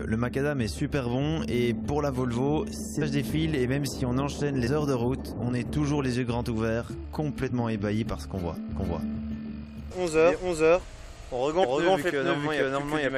le macadam est super bon et pour la Volvo, c'est défilent et même si on enchaîne les heures de route, on est toujours les yeux grands ouverts, complètement ébahis par ce qu'on voit. 11h, on regonfle les pneus vu que normalement il n'y a plus que du